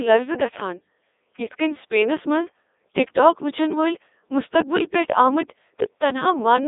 لرزٕ گژھان یِتھ كٔنۍ سپینس منٛز ٹک ٹاک وٕچھن وٲلۍ مٖستقبل پٮ۪ٹھٕ آمٕتۍ تہِ تنہا مانٛنہٕ